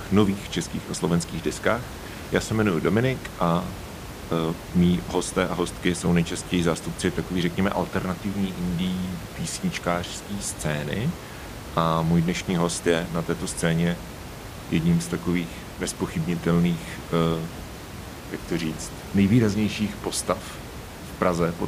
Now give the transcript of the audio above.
nových českých a slovenských deskách. Já se jmenuji Dominik a uh, mý hosté a hostky jsou nejčastěji zástupci takový, řekněme, alternativní indie písničkářské scény. A můj dnešní host je na této scéně jedním z takových nespochybnitelných, uh, jak to říct, nejvýraznějších postav v Praze,